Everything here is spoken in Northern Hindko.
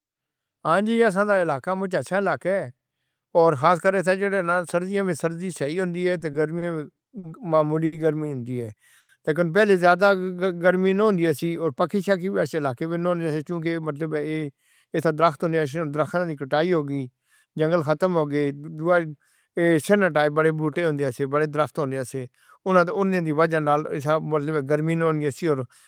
ہاں جی اسساں دا علاقہ مجھ اچھا علاقہ ہے، اور خاص طور کر اتھے جھیڑے نا سردیاں وچ سردیاں صحیح ہوندی ہے تے گرمیاں وچ معمولی گرمی ہوندی ہے۔ لیکن پہلے زیادہ گرمیاں زیادہ نی ہوندی سی، پنکھے شنکھے چلا کے وی نی ہوندے سے چونکے مطلب اے، اے اتھے درخت ہوندے سے، ہن درخت نی کٹائی ہو گیی۔ جنگل ختم ہو گئے۔ دوا اسنٹ آئے بڑے بوٹے ہوندے آ سے بڑے درخت ہوندے آ سے۔ اننا تو، اننا نی وجہ نال محلے وچ گرمی نی ہونئی سی ہور